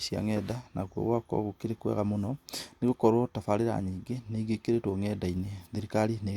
cia nenda, nakuo gũgakorwo gũkĩrĩ kwega mũno. Nĩgũkorwo tabarĩra nyingũ nĩigĩkĩrĩtwo nenda-inĩ. Thirikari